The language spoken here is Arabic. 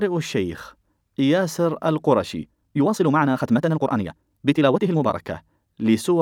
الشيخ ياسر القرشي يواصل معنا ختمتنا القرآنية بتلاوته المباركة لسور